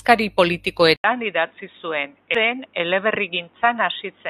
politikoetan idatzi zuen, ondoren eleberrigintzan hasi